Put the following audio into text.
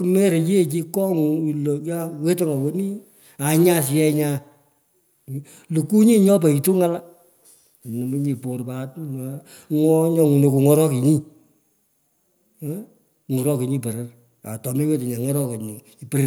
Kumeruu yee chi kungu lo yor wetoi ng'owoni. Aa nyi asiyech nyaa. lukwo nyi nyo purto ng'ala numinyi por pat aa ng'o nyo ngwonoi kungorokingi nyu pororyenyu